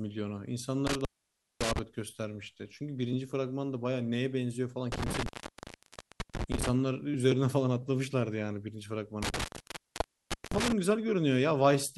milyona. İnsanları rağbet göstermişti. Çünkü birinci fragman da baya neye benziyor falan İnsanlar üzerine falan atlamışlardı yani birinci fragmanın. güzel görünüyor ya. Vice'de